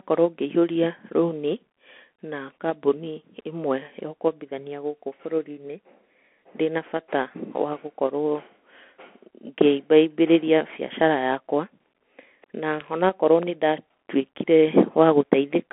ndakorwo ngĩihũria rũũni na kambũni imwe ya ũkombithania gũkũ bũrũrinĩ, ndĩ na bata wa gũkorwo ngĩimbaimbĩrĩria biacara yakwa. Na onakorwo nĩndatuĩkire wa gũteithĩka,